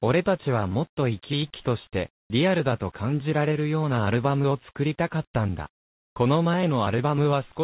俺たちはもっと生き生きとして、リアルだと感じられるようなアルバムを作りたかったんだ。この前のアルバムは少